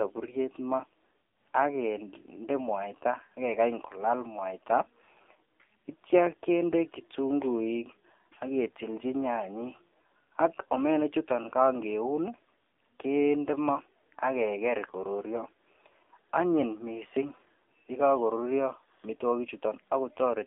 soburyet maa akende muaita ak kekany kolal muaita ityo kende kitunguuk ak ketilchi nyanyik ak omena chuton kannkeun kende maa ak ke ker koruryo. Onyin kot missing yekokoruryo omitwokik chuton ak kotoreti